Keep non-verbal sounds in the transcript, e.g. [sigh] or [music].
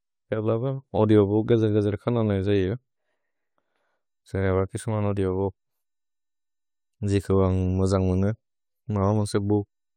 के अलब औदिओबूक् गजर् गजर् कननै जैयो। [hesitation] सय वकित् मन औदिओबूक् [hesitation] जिकवन्ग् मजन्ग् मुन्गेत् मवन्ग् मुजिक् बुक्।